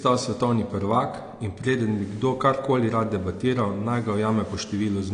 postal svetovni prvak, in preden bi kdo kar koli rad debatiral, naj ga ujame po številu